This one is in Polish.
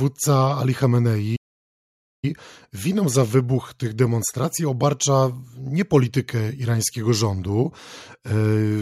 przywódca Ali Khamenei winą za wybuch tych demonstracji obarcza nie politykę irańskiego rządu, e,